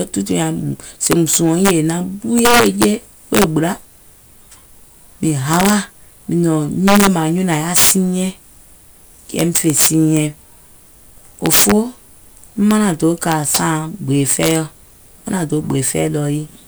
tùutùu nyàŋ sèèùm sùɔ̀ŋ nyiŋ àŋ naŋ ɓuuyè wèè jèe, wèè gbìla. Mìŋ hawa mìŋ nɔ̀ɔ̀ŋ nyinie mààŋ nyùùŋ nàŋ yaà siinyɛŋ, kɛɛìm fè siinyɛŋ, manàŋ do kà saaŋ gbèè fɛiɔ̀, manaŋ do kà gbèè fɛi ɗɔɔ yii.